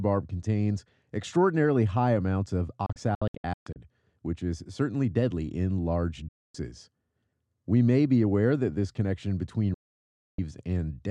rhubarb contains extraordinarily high amounts of oxalic acid, which is certainly deadly in large doses. We may be aware that this connection between leaves and